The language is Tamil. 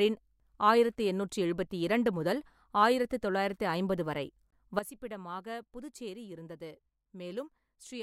(ஆயிரத்து எண்ணூற்றி எழுபத்திரண்டு முதல் ஆயிரத்து தொள்ளாயிரத்தி ஐம்பது வரை ) வசிப்பிடமாக புதுச்சேரி இருந்தது, மேலும் ஸ்ரீ